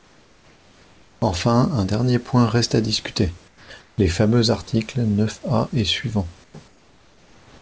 Enfin, un dernier point reste à discuter : les fameux articles neuf A et suivants.